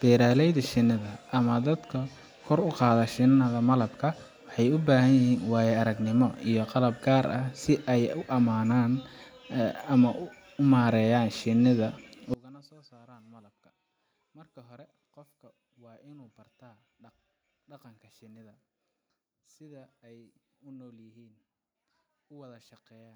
Beeraleyda shinnida, ama dadka kor u qaada shinnida malabka, waxay u baahan yihiin waayo aragnimo iyo qalab gaar ah si ay si ammaan ah u maareeyaan shinnida ugana soo saaraan malabka. Marka hore, qofka waa inuu bartaa dhaqanka shinnida sida ay u noolyihiin, u wada shaqeeyaan,